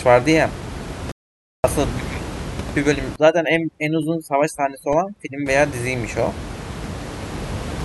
vardı ya. Asıl bir bir bölüm zaten en, en uzun savaş sahnesi olan film veya diziymiş o.